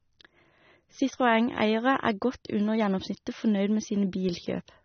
Citroën-eiere er godt under gjennomsnittet fornøyd med sine bilkjøp.